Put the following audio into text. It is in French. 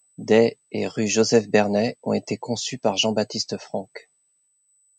des et rue Joseph-Vernet ont été conçus par Jean-Baptiste Franque.